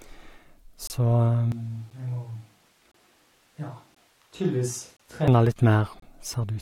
Så jeg må, ja, tydeligvis trene litt mer, ser det